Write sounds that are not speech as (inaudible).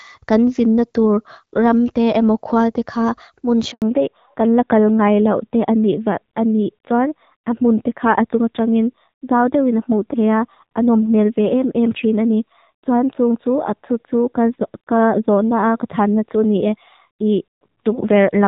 kan zin na tur ram thea emo kual tika mun tsiang de, kan lakal ngai lau thea ani va ani. Tsuan a mun tika atunga trangin zao de winak mu thea, anuam mel ve em em tshin ani. Tsuan tsung tsu atutu (hesitation) ka zo na a katsa na tsu ni e, i tuk ver lam